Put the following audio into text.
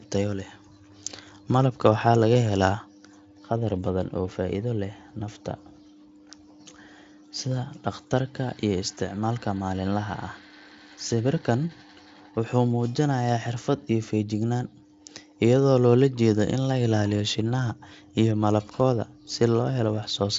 tayo leh. Malabka waxaa laga helaa qadar badan oo faa’iido u leh nafta, sida dhakhtarka iyo isticmaalka maalinlaha ah. Sawirkan wuxuu muujinayaa xirfad iyo feejignaan, iyadoo loola jeedo in la ilaaliyo shinnaha iyo malabkooda si loo helo wax soo